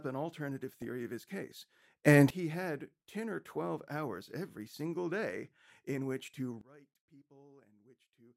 an alternative theory of his case. And he had 10 or 12 hours every single day in which to write people, in which to